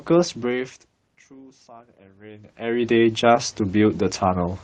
workers braved through sun and rain every day just to build the tunnel